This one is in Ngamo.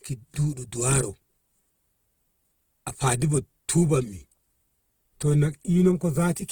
ki duɗu duwaro a fadi bot tu ban mi to nak i zati